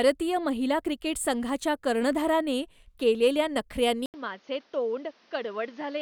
भारतीय महिला क्रिकेट संघाच्या कर्णधाराने केलेल्या नखऱ्यांनी माझे तोंड कडवट झाले.